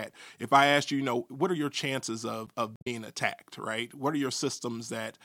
at? If I asked you, you know, what are your chances of of being attacked, right? What are your systems that